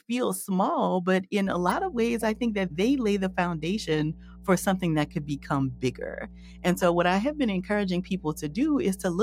feel small, but in a lot of ways, I think that they lay the foundation for something that could become bigger. And so, what I have been encouraging people to do is to